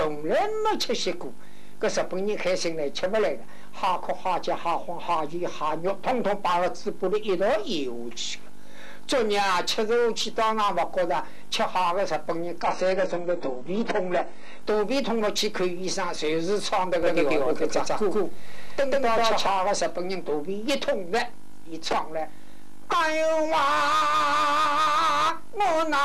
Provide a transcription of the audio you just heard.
从来没吃习过。搿日本人开心呢，吃勿来个，哈口哈酱，哈荤哈鱼哈肉，统统摆辣嘴巴里一道咽下去。昨啊，吃下去，当然勿觉着吃好的日本人，隔三个钟头肚皮痛了，肚皮痛了去看医生，随时唱迭个调头搿只歌。等到吃好的日本人肚皮一痛了，一唱了，哎呦哇！